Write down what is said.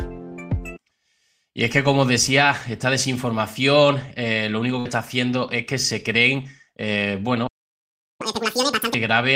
Y es que, como os decía, esta desinformación eh, lo único que está haciendo es que se creen, eh, bueno, especulaciones bastante graves